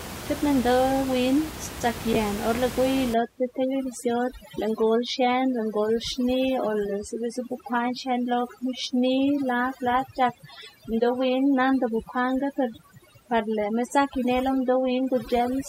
Tib minndoꞌ win sdzakyena or lëꞌ gwiy lo tib telibision, lëꞌ ngol xien, lëꞌ ngol xni o beltse bekwaꞌn xien lo knu xni lad lad c̲h̲ak, minndoꞌ win nanda bekwaꞌnga, par lëꞌma zak ineꞌ lo minndoꞌ win guꞌn c̲h̲eꞌn